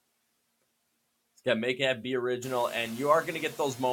It's make that be original, and you are gonna get those moments.